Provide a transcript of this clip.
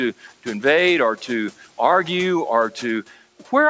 to, to invade or to argue or to. Where